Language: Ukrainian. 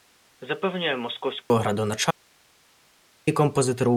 Запевняю московського градоначальника, і композитори